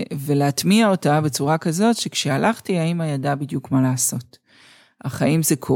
ולהטמיע אותה בצורה כזאת שכשהלכתי האמא ידעה בדיוק מה לעשות. אך האם זה קורה